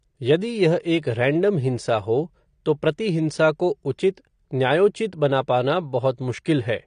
यदि यह एक रैन्डम हिंसा हो, तो प्रति हिंसा को उचित, न्यायोचित, बना पाना, बहुत मुश्किल है